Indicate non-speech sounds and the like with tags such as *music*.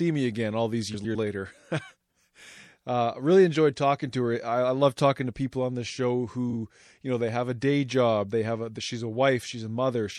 me again all these years later. *laughs* uh, really enjoyed talking to her. I, I, love talking to people on this show who, you know, they have a day job, they have a, she's a wife, she's a mother, she's